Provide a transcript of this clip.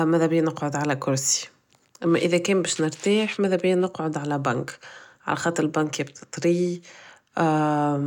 مدابيا نقعد على كرسي اما اذا كان بش نرتاح مذابيا نقعد على بنك على خاطر البنك طري